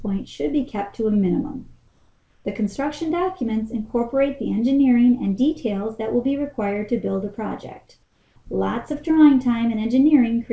point should be kept to a minimum. The construction documents incorporate the engineering and details that will be required to build a project. Lots of drawing time and engineering